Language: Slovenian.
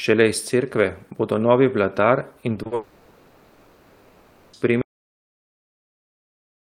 Šele iz cerkve bodo novi vladar in dvorni spremili